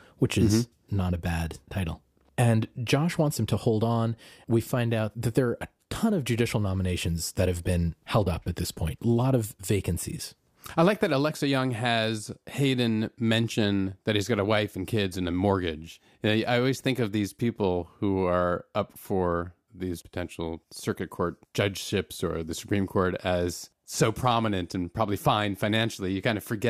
which is mm-hmm. not a bad title. And Josh wants him to hold on. We find out that there are a ton of judicial nominations that have been held up at this point, a lot of vacancies. I like that Alexa Junge has Hayden mention that he's got a wife and kids and a mortgage. Yeah, I always think of these people who are up for these potential circuit court judgeships or the Supreme Court as so prominent and probably fine financially. You kind of forget